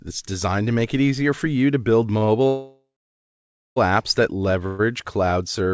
it's designed to make it easier for you to build mobile apps that leverage cloud